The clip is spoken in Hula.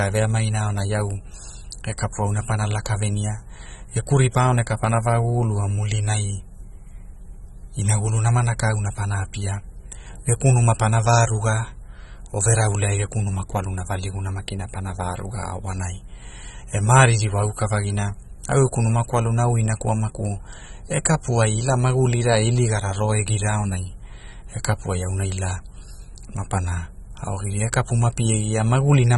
e veamaina aonai au, e kapu auna pana laka venia, geku ripa aoneka pana va gugulua mulinai, inagulu namana ka auna pana apia, geku numa pana va ruga, o verauleai geku numa kwaluna valiguna maki pana va ruga wanai, e ma ririwa auka vagina, au geku numa kwaluna au inaku amaku, e kapu ai ila magulina iligira ro egira aonai, e kapu ai auna ila, mapana ao- giria- kapu mapie gia maguli